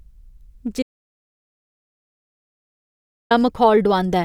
मेरा मखौल डोआंदा